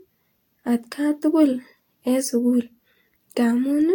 atkan tugul en sugul amun